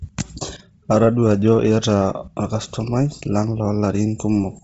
atodua ajo itaa olkastomai lang loo larin kumok,